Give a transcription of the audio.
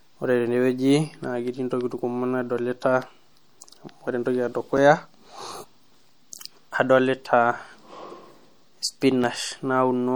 Ore tenewueji naa ketii ntokitin kumok nadolita , ore entoki edukuya , adolita spinach nauno